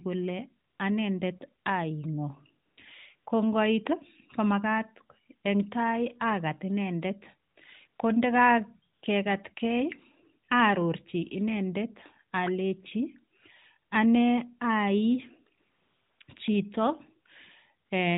kole anendet ai ng'o kongoit komakat eng' tai akat inendet ko ndikakekatkei aarorchi inendet alechi ane ai chito